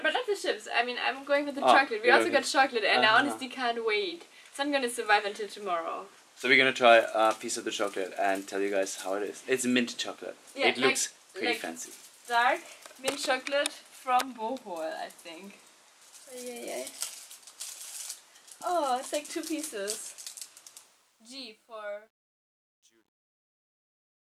but not the chips. I mean, I'm going for the oh, chocolate. We also okay. got chocolate, and uh -huh. I ah. honestly can't wait. So I'm gonna survive until tomorrow. So we're gonna try a piece of the chocolate and tell you guys how it is. It's mint chocolate. Yeah, it like, looks pretty like, fancy dark mint chocolate from Bohol, I think. Ay, yeah. Oh, it's like two pieces. G for. Jul no.